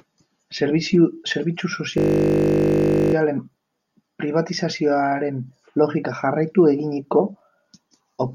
Zerbitzu sozialen pribatizazioaren logika jarraituz eginiko